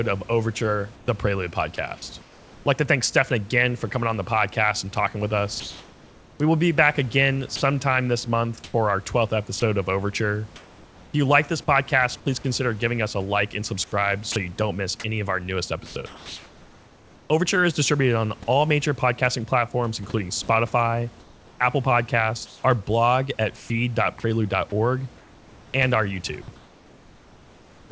of Overture, the Prelude podcast. I'd like to thank Stephan again for coming on the podcast and talking with us. We will be back again sometime this month for our 12th episode of Overture. If you like this podcast, please consider giving us a like and subscribe so you don't miss any of our newest episodes. Overture is distributed on all major podcasting platforms, including Spotify, Apple Podcasts, our blog at feed.prelude.org, and our YouTube.